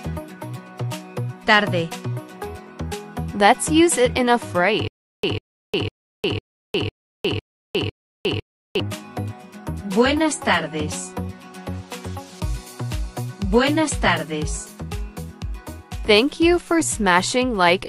Tarde. Let's use it in a phrase. Buenas tardes. Buenas tardes. Thank you for smashing like